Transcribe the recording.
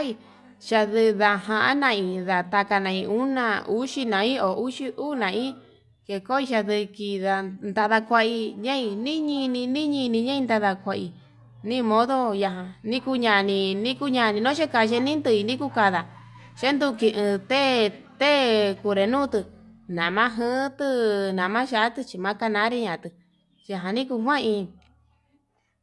yan jana hi ndataka nai, una ho uxi na'i ho uxi uu nai ndejoxhia vei kinda'a ndada kuai ñei ñenin ñinini ñinini ndenda ndakuei nimodo ya'a nikuñani, nikuñani nuu yekaxhi nii tui niku kada'a xhenduki ute'e te'e kunre nutuu nama njuntuu, nama yatuu xhimaka na'a nriñatuu yajani kuu kuain